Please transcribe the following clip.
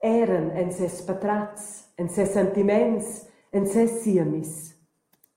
Eran en ses patratgs, en ses sentiments, en ses siemis.